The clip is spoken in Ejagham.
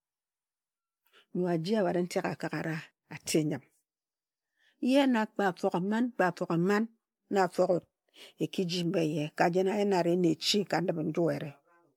nyo aji ebhat n tek akagara ati njim ye na kpe afoghe mman, kpe afoghe mman na afoghe ut, eki ji mba eye, ka jena ye na ari nne echi ka ndip nju eyire.